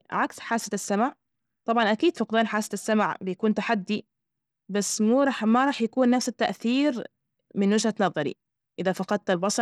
عكس حاسة السمع. طبعا أكيد فقدان حاسة السمع بيكون تحدي بس مو راح- ما راح يكون نفس التأثير. من وجهة نظري إذا فقدت البصرعن